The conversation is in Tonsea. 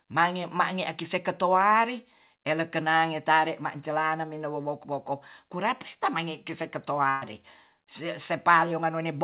ma'nge, ma'nge kiseketowari eleken nange tare macelana minawowok woko kurape tamange kese ketoare sie sepayo manone